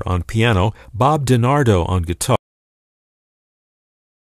on piano, Bob DiNardo on guitar,